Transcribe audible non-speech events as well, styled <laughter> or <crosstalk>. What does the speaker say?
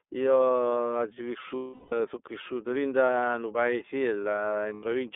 Io <hesitation> aggio cresciuto, so cresciuto dint 'a <hesitation> nu paesiell in provincia